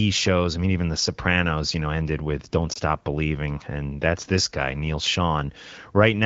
shows. I mean, even The Sopranos, you know, ended with "Don't Stop Believing," and that's this guy, Neal Schon. Right